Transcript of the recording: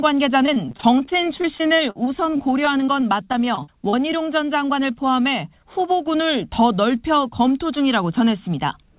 관계자는 정치인 출신을 우선 고려하는 건 맞다며 원희룡 전 장관을 포함해 후보군을 더 넓혀 검토 중이라고 전했습니다.